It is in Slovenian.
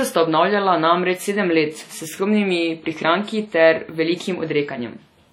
sta obnavljala namreč sedem let, s skromnimi prihranki ter velikim odrekanjem.